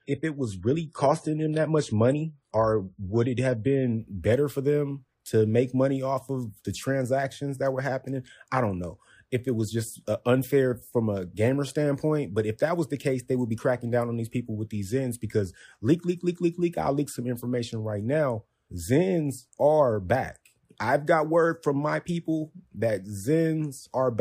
if it was really costing them that much money or would it have been better for them to make money off of the transactions that were happening? I don't know if it was just uh, unfair from a gamer standpoint. But if that was the case, they would be cracking down on these people with these Zens because leak, leak, leak, leak, leak. I'll leak some information right now. Zens are back. I've got word from my people that Zens are